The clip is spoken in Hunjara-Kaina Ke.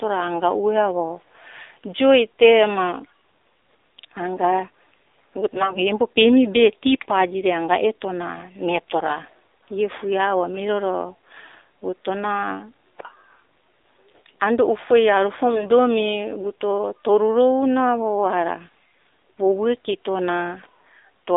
ra anga ue avo joi te ma anga vuto namo embo pemi be ti pajire anga eto ra na miheto ra ifue avo miroro vuto na ando ufoi na e arufo mi do mi umbuto toro vuro na avo ara vovue kito na to